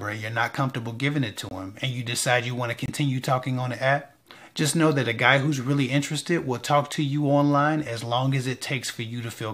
and you're not comfortable giving it to him and you decide you want to continue talking on the app, just know that a guy who's really interested will talk to you online as long as it takes for you to feel